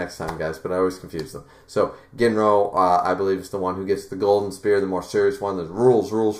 next time, guys. But I always confuse them. So Ginro, uh, I believe, is the one who gets the golden spear, the more serious one. There's rules, rules,